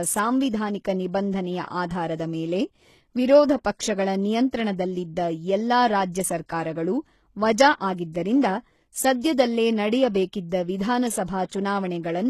ಸಾಂವಿಧಾನಿಕ ನಿಬಂಧನೆಯ ಆಧಾರದ ಮೇಲೆ ವಿರೋಧ ಪಕ್ಷಗಳ ನಿಯಂತ್ರಣದಲ್ಲಿದ್ದ ಎಲ್ಲಾ ರಾಜ್ಯ ಸರ್ಕಾರಗಳು ವಜಾ ಆಗಿದ್ದರಿಂದ ಸದ್ಯದಲ್ಲೇ ನಡೆಯಬೇಕಿದ್ದ ವಿಧಾನಸಭಾ ಚುನಾವಣೆಗಳನ್ನು